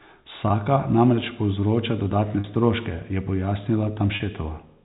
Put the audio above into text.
Vsaka namreč povzroča dodatne stroške, je pojasnila Tamšetova.